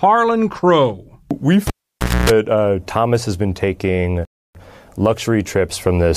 Harlan Crow. We that uh, Thomas has been taking luxury trips from this